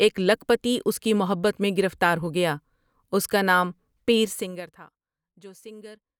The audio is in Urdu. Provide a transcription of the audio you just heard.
ایک لکھ پتی اس کی محنت میں گرفتار ہو گیا، اس کا نام پیرسنگر تھا جو سنگر